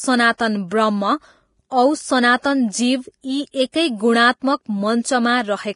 सनातन ब्रह्म औ सनातन जीव यी एकै गुणात्मक मञ्चमा रहेका